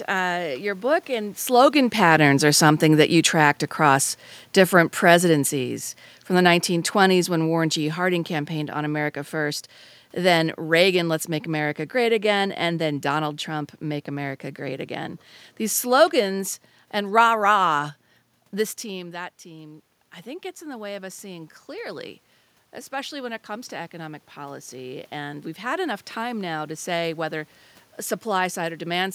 uh, your book, and slogan patterns are something that you tracked across different presidencies from the 1920s when Warren G. Harding campaigned on America First, then Reagan, Let's Make America Great Again, and then Donald Trump, Make America Great Again. These slogans and rah rah, this team, that team, I think gets in the way of us seeing clearly especially when it comes to economic policy. And we've had enough time now to say whether supply side or demand